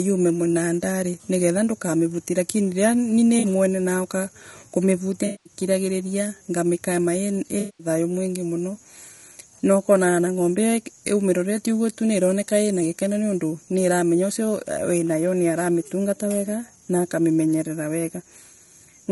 yume munandari nigetha ndukamivuti lakini riria nie ni mwere nauka kumivutia niikiragiriria ngamakamaina thayu mwingi muno, naukonaga ng’ombe iyo umiroretie ugwo ukonaga ina gkeno nundu niiramenya ucio wi nayo niaramitungata wega na ikomenyererwa wega.